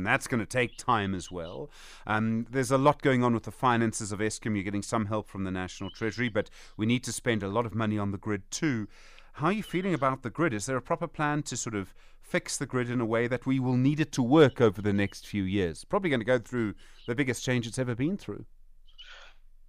and that's going to take time as well. Um, there's a lot going on with the finances of Eskom. You're getting some help from the National Treasury, but we need to spend a lot of money on the grid too. How are you feeling about the grid? Is there a proper plan to sort of fix the grid in a way that we will need it to work over the next few years? Probably going to go through the biggest change it's ever been through.